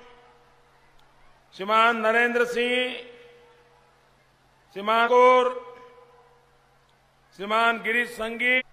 Shriman Narendra Singh Shriman Thakur Shriman Girish Sanghi